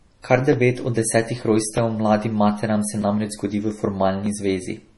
Kar devet od desetih rojstev mladim materam se namreč zgodi v formalni zvezi.